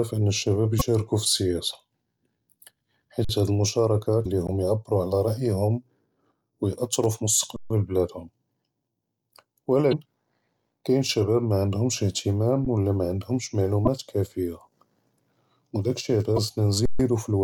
אַנּוּ שַבַּאב יִשַּארְקוּ פִי אֶסְסִיַאסָה, חֵית הַדִּי לִמּוּשַארַכַה כּתְחַלִּיהּוּם יַעְבְּרוּ עַלَى רַאיוֹם וּיַאַתְּרוּ פִי מוּסְתַקְבַּל בְּלַאדְהוּם וְלָקִין קַאיִן שַבַּאב מַעַנְדְהוּם־ש אִהְתִמַּאם וְלָא מַעַנְדְהוּם מְעְלּוּמָאת כַּפַּאיה, וּדָּאקּ שִי עַלַאש חַאסְנַא נְזִידוּ פִי